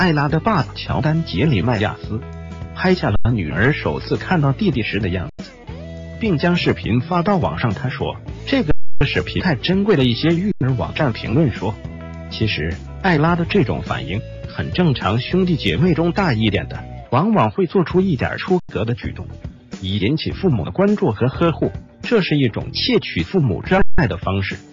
艾拉的爸爸乔丹杰里麦亚斯拍下了女儿首次看到弟弟时的样子，并将视频发到网上。他说：“这个视频太珍贵了一些。”育儿网站评论说：“其实艾拉的这种反应很正常，兄弟姐妹中大一点的往往会做出一点出格的举动，以引起父母的关注和呵护。”这是一种窃取父母之爱的方式，